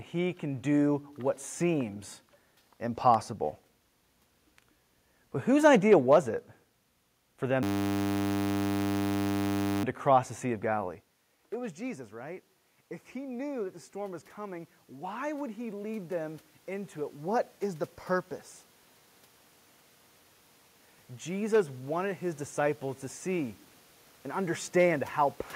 he can do what seems impossible. But whose idea was it? for them to cross the Sea of Galilee. It was Jesus, right? If he knew that the storm was coming, why would he lead them into it? What is the purpose? Jesus wanted his disciples to see and understand how